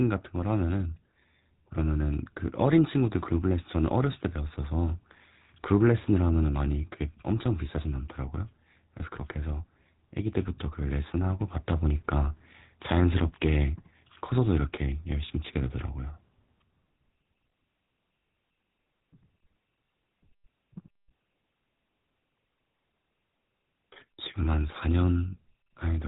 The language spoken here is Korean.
같은 걸 하면은, 그러면은 그 어린 친구들 그룹 레슨, 저는 어렸을 때 배웠어서 그룹 레슨을 하면은 많이 그게 엄청 비싸진 않더라고요. 그래서 그렇게 해서 아기 때부터 그 레슨하고 받다 보니까 자연스럽게 커서도 이렇게 열심히 치게 되더라고요. 지금 한 4년, 아니다.